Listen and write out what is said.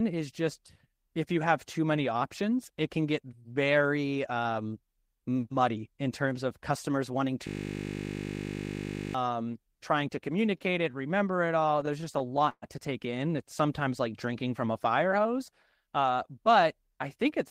is just if you have too many options, it can get very um, muddy in terms of customers wanting too um, trying to communicate it, remember it all. There's just a lot to take in. It's sometimes like drinking from a fire hose. Uh, but I think it's,